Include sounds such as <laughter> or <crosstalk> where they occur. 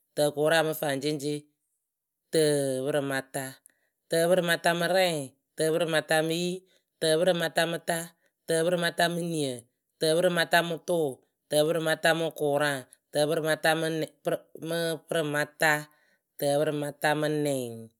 tǝkʊraŋ mɨ faŋceŋceŋ, tǝǝpɨrɩmata, tǝpɨrɩmata mɨ rɛɩ, tǝpɨrɩmata mɨ yi, tǝpɨrɩmata mɨ ta, tǝpɨrɩmata mɨ niǝ, tǝpɨrɩmata mɨ tʊʊ, tǝpɨrɩmata mɨ kʊraŋ, tǝpɨrɩmata <hesitation> mɨ pɨrɩmata, tǝpɨrɩmata mɨ nɛŋ,